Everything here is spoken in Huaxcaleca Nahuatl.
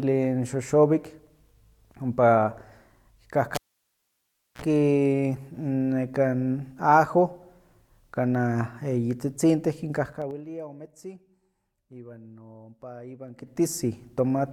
chili xoxowik kikahkawiliah seki nekah n ajo, kanah eyitzitzintih kinkahkawiliah o ometzin iwan no ompa iwan kitisih tomatl